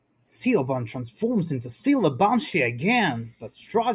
Siohban transforms into Silver Banshee again but struggles